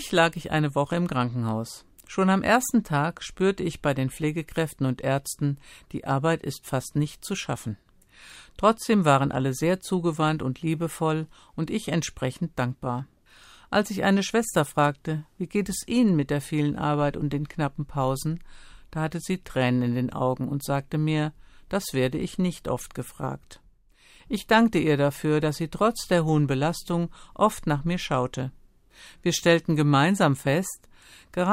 lag ich eine Woche im Krankenhaus. Schon am ersten Tag spürte ich bei den Pflegekräften und Ärzten, die Arbeit ist fast nicht zu schaffen. Trotzdem waren alle sehr zugewandt und liebevoll und ich entsprechend dankbar. Als ich eine Schwester fragte, wie geht es Ihnen mit der vielen Arbeit und den knappen Pausen, da hatte sie Tränen in den Augen und sagte mir, das werde ich nicht oft gefragt. Ich dankte ihr dafür, dass sie trotz der hohen Belastung oft nach mir schaute. Wir stellten gemeinsam fest, gerade